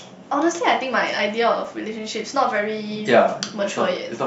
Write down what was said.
honestly I think my idea of relationship is not very mature yet